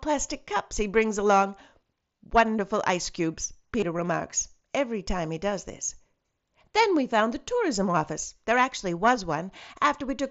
plastic cups he brings along. Wonderful ice cubes, Peter remarks, every time he does this. Then we found the tourism office. There actually was one, after we took